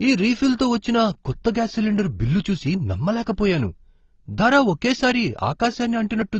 ఈ రీఫిల్తో వచ్చిన కొత్త గ్యాస్ సిలిండర్ బిల్లు చూసి నమ్మలేకపోయాను. ధర ఒకే సారి ఆకాశాన్ని అంటినట్టుంది.